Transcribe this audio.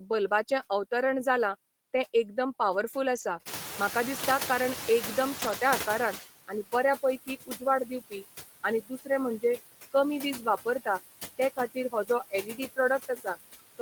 बल्बाचे अवतरण जाला ते एकदम पावरफूल आसा म्हाका दिसता कारण एकदम छोट्या आकारान आनी बऱ्या पैकी उजवाड दिवपी आनी दुसरे म्हणजे कमी वीज वापरता ते खातीर हो जो एलइडी प्रॉडक्ट आसा तो